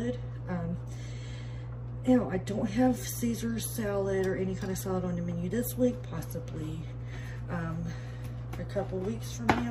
Um, you know, I don't have Caesar salad or any kind of salad on the menu this week, possibly um, a couple weeks from now.